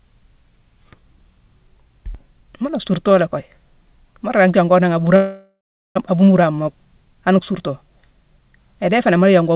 Mu la suurtoo lé kaye. Mu ringi jongo nangha-buran-abumburama, hani suurtoo. Idéé iféé nangh, mu la yongo